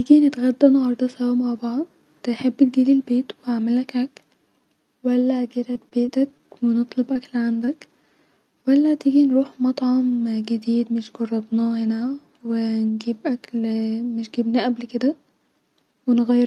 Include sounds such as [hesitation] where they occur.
تيجي نتغدا انهرده سوا مع بعض-تحب تجيلي البيت واعملك اكل-ولا اجيلك بيتك ونطلب اكل عندك-ولا نروح مطعم جديد مش جربناه هنا-ونجيب اكل [hesitation] مش جبناه قبل كده ونغير